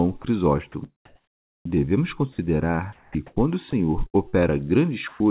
Crisóstomo Devemos considerar que quando o Senhor opera grandes